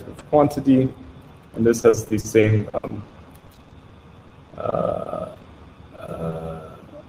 of quantity. And this has the same um, uh,